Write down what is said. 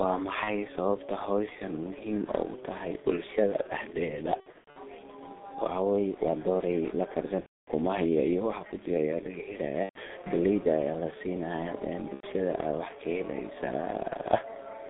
Waa maxay sababta hawshani muhiim ugu tahay bulshada dhexdeeda, waxaa wayee, waa doreey lakarsanayo ukumaha iyo waxaa kuli ayaa lagahelayaa ,galeydaa ayaa lasinaya bulshaada ayaa waax kahelysaa .